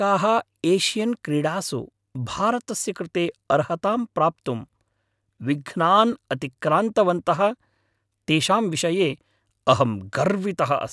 एशियन्क्रीडासु भारतस्य कृते अर्हतां प्राप्तुं विघ्नान् अतिक्रान्तवन्तः तेषां विषये अहं गर्वितः अस्मि।